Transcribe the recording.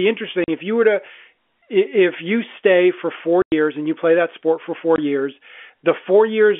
be interesting if you were to if you stay for four years and you play that sport for four years, the four years